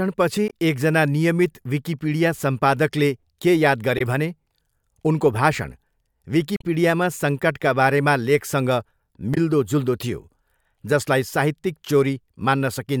भाषणपछि एकजना नियमित विकिपिडिया सम्पादकले के याद गरे भने, उनको भाषण विकिपीडियामा सङ्कटका बारेमा लेखसँग मिल्दोजुल्दो थियो, जसलाई साहित्यिक चोरी मान्न सकिन्छ।